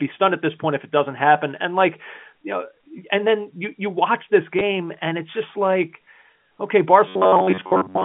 be stunned at this point if it doesn't happen. And like you know, and then you you watch this game and it's just like, okay, Barcelona only scored once,